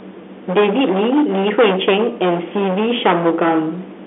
David Lim Li Hui Cheng and Se Ve Shanmugam